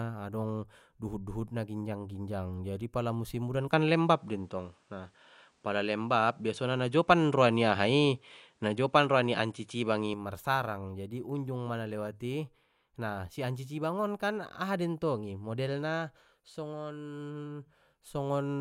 adong duhut na ginjang ginjang jadi pala musim udan kan lembab mentong na pala lembab biasona na jopan ro ni aha i na jopan roa ni ancicibang i marsarang jadi unjung ma nalewati nah si ancicibang on kan aha dentong i kan modelna songon-songon